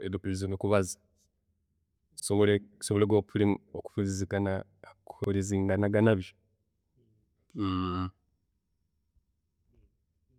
birikubaza, nsobole kuhurizingana nabyo.